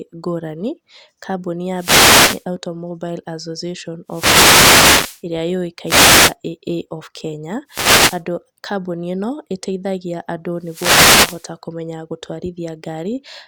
ngũrani. Kambũni ya mbere nĩ Automobile Association of Kenya ĩrĩa yũĩkaine ta AA of Kenya. Kambũni ĩno ĩteithagia andũ nĩguo makahota kũmenya gũtwarithia ngari